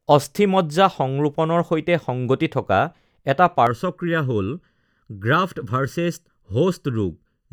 অস্থিমজ্জা সংৰোপণৰ সৈতে সংগতি থকা এটা পাৰ্শ্বক্ৰিয়া হ’ল গ্ৰাফ্ট-ভাৰ্চেছ-হোষ্ট ৰোগ